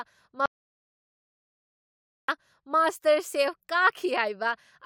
ꯃꯐꯝ ꯃꯥꯁꯇꯔꯁꯦꯐ ꯀꯥꯈꯤ ꯍꯥꯏꯕ